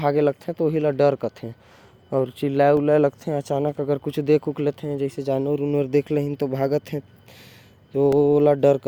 जाएल। डर जाथे चिल्लाये लगथे ओहि ला डर